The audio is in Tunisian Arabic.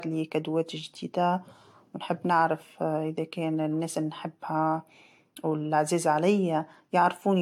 كادووات جديده ونحب نعرف إذا كان الناس اللي نحبها والعزاز عليا يعرفوني